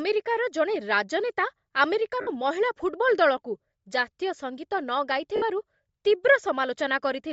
ଆମେରିକାର ଜଣେ ରାଜନେତା ଆମେରିକାର ମହିଳା ଫୁଟବଲ୍ ଦଳକୁ ଜାତୀୟ ସଙ୍ଗୀତ ନ ଗାଇଥିବାରୁ ତୀବ୍ର ସମାଲୋଚନା କରିଥିଲେ।